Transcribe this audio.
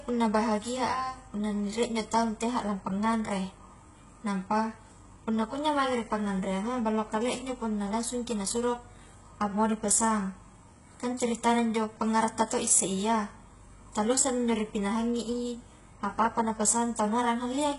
punna bahagia a punna rie njo tau teha a lampa nganre, nampa punna kunjo mange ri panganreaga balla kalea injo punna lagsungki nasuro apa mau dipesan, kan ceritana njo pangeratta to isse iya, talluse mi injo ri pinahangi i apa-apa napesan tau narang halliangki,